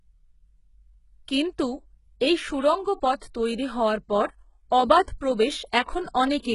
কিন্ত্ত এই সুড়ঙ্গ পথ তৈরি হওয়ার পর, অবাধ, প্রবেশ, এখন, অনেকেরই